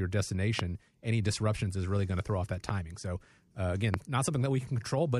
your destination, any disruptions is really going to throw off that timing. So uh, again, not something that we can control, but